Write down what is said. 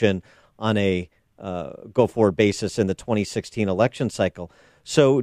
on a uh, go forward basis in the 2016 election cycle. So,